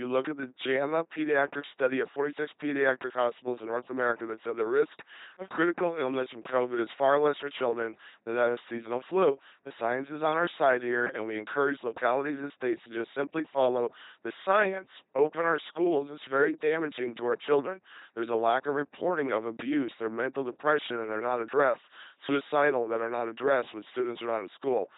You look at the JAMA pediatric study of 46 pediatric hospitals in North America that said the risk of critical illness from COVID is far less for children than that of seasonal flu. The science is on our side here, and we encourage localities and states to just simply follow the science. Open our schools. It's very damaging to our children. There's a lack of reporting of abuse, their mental depression, and they're not addressed. Suicidal that are not addressed when students are not in school.